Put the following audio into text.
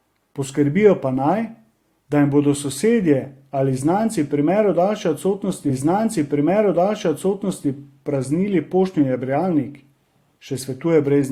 Poskrbijo pa naj, da jim bodo sosedje ali znanci v primeru daljše odsotnosti praznili poštni nabiralnik, še svetuje